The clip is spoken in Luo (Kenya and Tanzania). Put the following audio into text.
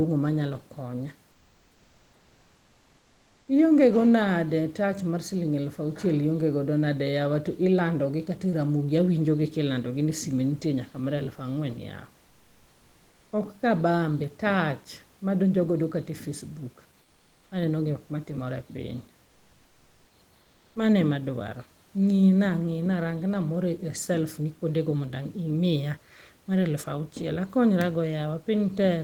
manyalo konya. Ionge go nade tach mar siling' elufauchiel ionge godo nade yawa to ilando gi kate Ramogi awinjo kilando gi ni sime nitie nyaka mar elufang'wen yawa. Ok kabambe, tach! Madonjogodo kate Facebook, anenogo gik matimore e piny. Mano e madwaro. Ng'ina, ng'ina rang na moro e self ni kuonde go mondo imiya mar elufauchiel akonyrago yawa piny tek